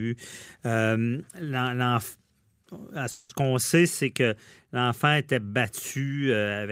vu. Euh, ce qu'on sait, c'est que l'enfant était battu euh,